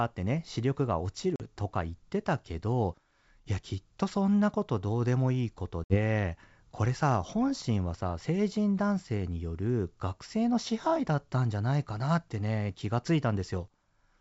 ってね、視力が落ちるとか言ってたけど、いや、きっとそんなことどうでもいいことで、これさ、本心はさ、成人男性による学生の支配だったんじゃないかなってね、気がついたんですよ。